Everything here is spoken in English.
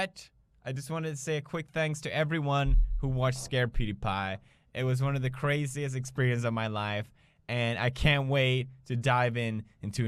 but I just wanted to say a quick thanks to everyone who watched Scare PewDiePie. It was one of the craziest experiences of my life, and I can't wait to dive in into a